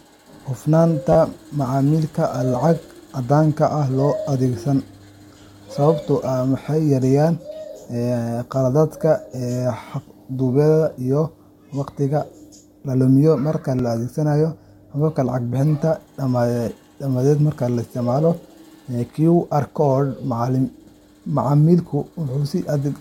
hufnaanta macaamilka aan lacag caddaanka ah loo adeegsan, sababtoo ah waxay yareeyaan khaladaadka, xadgudubyada, iyo waqtiga la lumiyo marka la adeegsanayo hababka lacag-bixinta dhaqameed. Marka la isticmaalo QR code, macaamilku wuxuu si